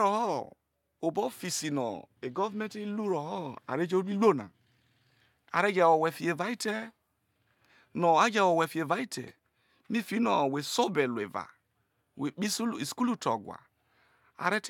ro no obo ofisi no egometi lu roho a re je wo owhe fio evao ete, no a je wo owhe fi evao ete mifi no whe se obe luo era, whe kpo isu kulu te ogwa a re ti